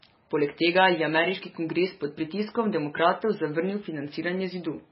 Poleg tega je ameriški kongres pod pritiskom demokratov zavrnil financiranje zidu.